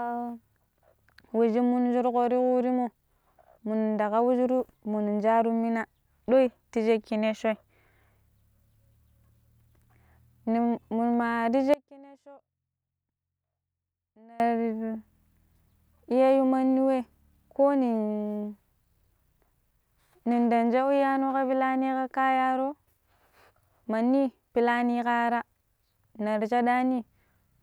kaa wei shi munu shurgo ti kuri mu munda kaushiru munda sharu mina doi ti shakki neshoi nin munu ma ti nar iya yi mandi wei ko nin-nin dan jau iyano ka pilani ka kayaro manni pilani kaa aara nara jadani